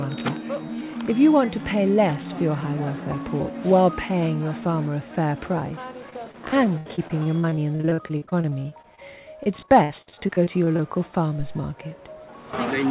supermarkets, if you want to pay less for your high welfare pork while paying your farmer a fair price and keeping your money in the local economy, it's best to go to your local farmer's market. They